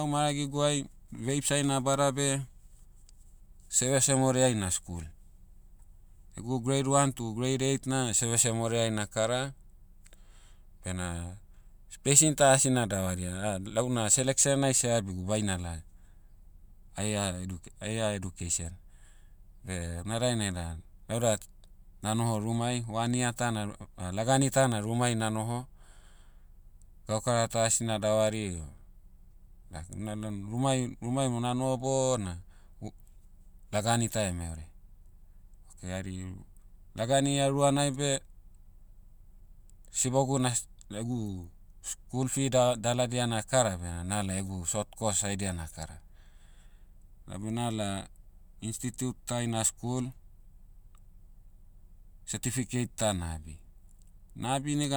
lau maragiguai, veibs ai nabada beh, sevese moreai na'skul. Egu grade one to grade eight na sevese moreai na'kara. Bena, spacing ta asina davaria, lau na selection ai seh abigu bainala, higher edu- higher education. Beh na dainai da, lau da, na noho rumai one year ta naro- o lagani ta na rumai na'noho, gakara ta asi na'davari o, dak- nala- rumai- rumai mo na'noho bona, wo- lagani ta eme ore. Okay hari, lagani iha ruanai beh, sibogu nas- egu, school fee da- daladia na'kara bena nala egu short course haidia nakara. Nabe nala, institute tai na'skul, certificate ta na'abi. Na'abi negan